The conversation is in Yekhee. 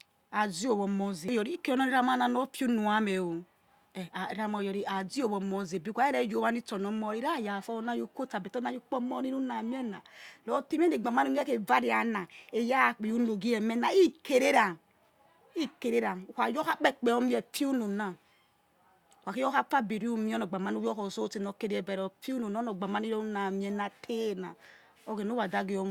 Ha ze owa̱ omoh ze̱ ebe who̱ kha̱ re̱ yo̱ owa nitse or no̱ omoh ra̱ he ra̱ ra̱ for ni ayi ukotsa but oni ha yi̱ kpo moh ni ru na me̱ eh na̱ ro̱ ti me or eni igboma nu mie khe va̱ ri ana̱ na̱ ra̱ kpe̱ uno̱ gie̱ meh na he̱ kere̱ra̱ he ke re ra who̱ kha-your akpepe umie he fi uno na na who kha khe your khi otsose nor kere vare ra ru fi uno na or ni ogboma ni ror ru na mi na̱ te na oghena who ra da gi or